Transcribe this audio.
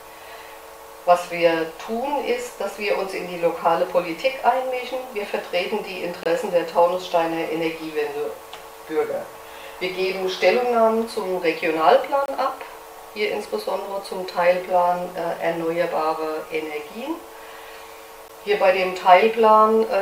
Was wir tun, ist, dass wir uns in die lokale Politik einmischen. Wir vertreten die Interessen der Taunussteiner Energiewendebürger. Wir geben Stellungnahmen zum Regionalplan ab, hier insbesondere zum Teilplan äh, erneuerbare Energien. Hier bei dem Teilplan äh,